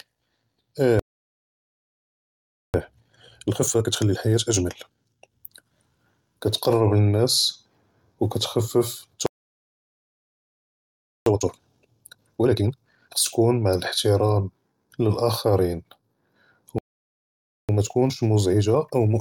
אה אֶלְחְפָּה כּתְחַלִּי אֶלְחַיַאת אַגְמַל, כּתְקַרְבּ אֶנַּאס וּכּתְכַפֵּף אֶלְתּוֹתֵר, וּלָקִין חַאסּ תְּקוּן מַעֶּלֶא אֶלְאֶחְתִרָאם לֶלְאַחַרִין וּמַתְכּוּנֶש מְזַעְזַעְגָה אוֹ